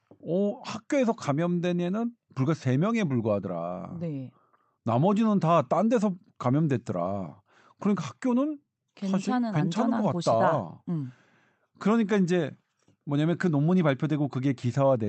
어, 학교에서 감염된 애는 불과 3명에 불과하더라. 네. 나머지는 다 딴 데서 감염됐더라. 그러니까 학교는 괜찮은, 사실 괜찮은 것 같다. 음. 그러니까 이제 뭐냐면 그 논문이 발표되고 그게 기사화되자